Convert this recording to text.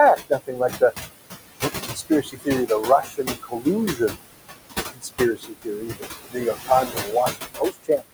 fact. Nothing like the r- conspiracy theory, the Russian collusion conspiracy theory that the New York Times and the Washington Post championed